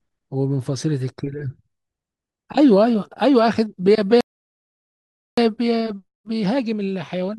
ومن فصيلة الكلاب ايوه ايوه ايوه اخد بي بي بي بيهاجم الحيوان